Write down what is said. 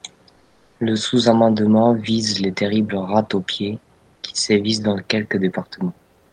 Le sous-amendement vise les terribles rats taupiers, qui sévissent dans quelques départements.